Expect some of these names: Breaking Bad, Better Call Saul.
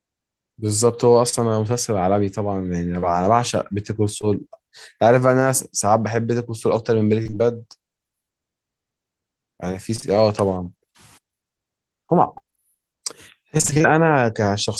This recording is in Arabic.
بالظبط هو اصلا مسلسل عالمي طبعا يعني انا بع- أنا بعشق بيتر كول سول عارف بقى انا س- ساعات بحب بيتر كول سول اكتر من بريكنج باد يعني في س- اه طبعا هما تحس كده انا كشخصية